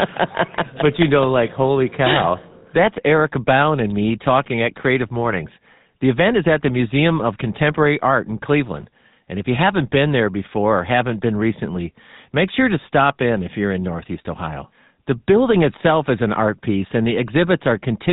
but you know, like, holy cow. That's Erica Bound and me talking at Creative Mornings. The event is at the Museum of Contemporary Art in Cleveland. And if you haven't been there before or haven't been recently, make sure to stop in if you're in Northeast Ohio. The building itself is an art piece, and the exhibits are continually